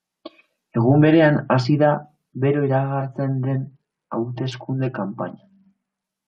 Egun berean hasi da bero iragartzen den hauteskunde kanpaina.